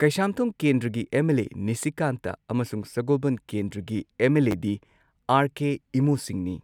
ꯀꯩꯁꯥꯝꯊꯣꯡ ꯀꯦꯟꯗ꯭ꯔꯒꯤ M L A Nishikanta ꯑꯃꯁꯨꯡ ꯁꯒꯣꯜꯕꯟ ꯀꯦꯟꯗ꯭ꯔꯒꯤ ꯑꯦꯝ ꯑꯦꯜ ꯑꯦ ꯗꯤ ꯑꯥꯔ ꯀꯦ ꯏꯃꯣ ꯁꯤꯡꯅꯤ